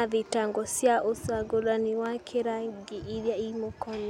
thitango cia ũcagũrani wa kĩrangi iria imũkoniĩ.